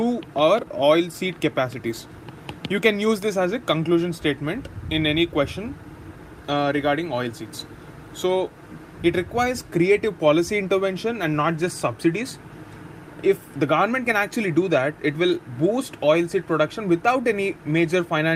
our oil seed capacities you can use this as a conclusion statement in any question uh, regarding oil seeds, So it requires creative policy intervention and not just subsidies. If the government can actually do that, it will boost oil seed production without any major financial